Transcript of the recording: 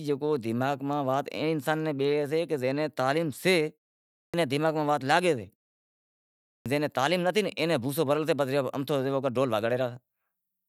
وات اے دماغ میں انسان نیں کہیسے کہ تعلیم سے نیں دماغ میں وات لاگے جے نیں تعلیم نتھی اے نیں بھوسو بھرل سے پسے جیوو ڈھول وگاڑے راں